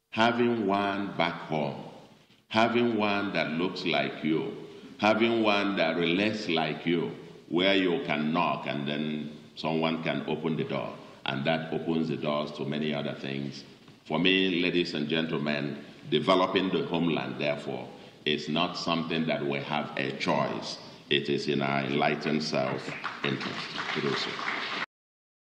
having one back home, having one that looks like you, having one that relates like you, where you can knock and then someone can open the door, and that opens the doors to many other things. For me, ladies and gentlemen, developing the homeland, therefore, is not something that we have a choice. It is in our enlightened self interest to do so.